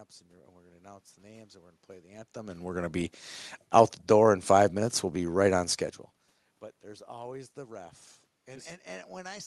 and, and we're going to announce the names and we're going to play the anthem and we're going to be out the door in five minutes. We'll be right on schedule. But there's always the ref and, and and when I